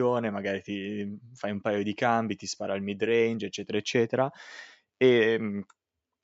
magari ti fai un paio di cambi, ti spara il mid range, eccetera, eccetera. E mm,